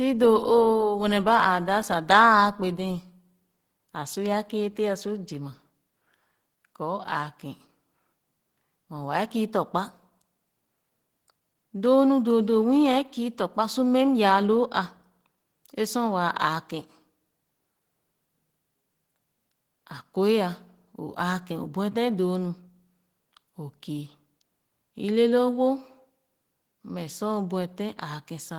su doo wɛɛ ne ba aa daa sa daa a kpe dee a su ye a kēē teh a su zema kɔ o aakèn mɛ wɛɛ kii tɔ̄kpa doo nu doo doo nwiiē kii tɔ̄kpa so mɛm yaa loo aa ē sor waa āāke’na kue ah so aakèn o buefen doo nu o kii ite loo wo mme aa buefen āākèn sa.